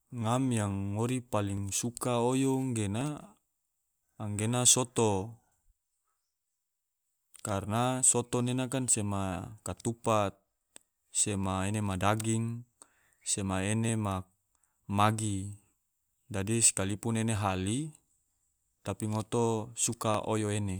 Ngam yang ngori palig suka oyo gena, anggena soto, karna soto gena kan sema katupa, sema ene ma daging, sema ene ma magi. dadi sekalipun ene hali tapi ngoto suka oyo ene